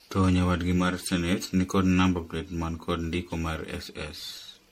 To nyawadgi mar senet ni kod namba plet man kod ndiko mar SS